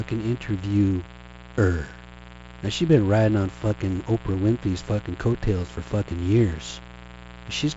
fucking interviewer. Now she's been riding on fucking Oprah Winfrey's fucking coattails for fucking years. She's